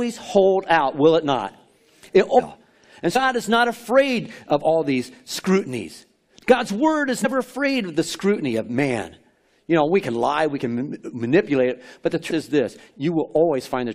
hold out, will it not? It always will. And God is not afraid of all these scrutinies. God's Word is never afraid of the scrutiny of man. You know, we can lie, we can manipulate it, but the truth is this you will always find the